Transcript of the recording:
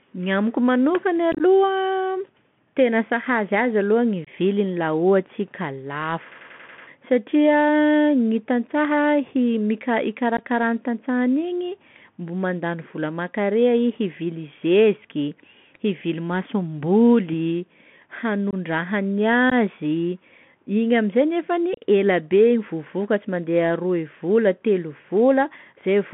Gny amiko manokany aloha tena sahazy azy aloha gny viliny laha ohatsy ka lafo, satria gny tantsaha hi- mika- ikarakaran'ny tantsaha an'igny, mbo mandany vola aman-karea i hivily zeziky, hivily masomboly, hanondrahany azy, igny am'izay nefany elabe i vao voa fa tsy mandeha roe vola, telo vola zay vao